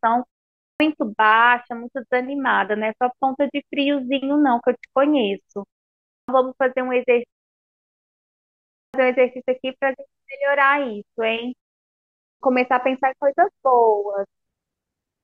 muito baixa, muito desanimada, né? Só ponta de friozinho, não, que eu te conheço. vamos fazer um exercício, fazer um exercício aqui para melhorar isso, hein? começar a pensar em coisas boas.